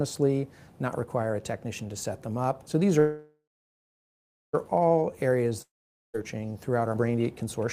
autonomously, not require a technician to set them up. So these are all areas that researching throughout our BrainGate consortium,